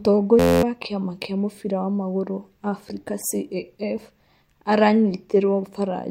mūtongorīa wa kīama kīa mūbīra wa magūrū Afrīca CAF aranyītīrwo baraja